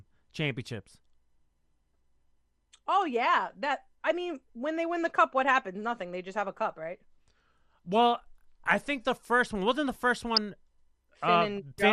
championships. Oh yeah, that I mean, when they win the cup, what happens? Nothing. They just have a cup, right? Well, I think the first one wasn't the first one. Finn, uh, and, Finn